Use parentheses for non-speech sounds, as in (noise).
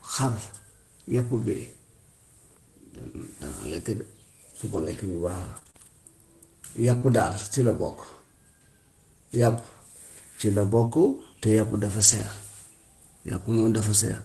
xar, yàpp bëy (noise) danaa ko lekk de (noise) sipo lekk bu baax la. (noise) Yàpp daal ci la bokk, yàpp (noise) ci la bokk te yàpp dafa seer, yàpp moom dafa seer,